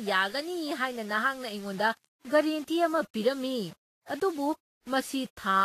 ꯌꯥꯒꯅꯤ ꯍꯥꯏꯅ ꯅꯍꯥꯛꯅ ꯑꯩꯉꯣꯟꯗ ꯒꯔꯦꯟꯇꯤ ꯑꯃ ꯄꯤꯔꯝꯃꯤ ꯑꯗꯨꯕꯨ ꯃꯁꯤ ꯊꯥ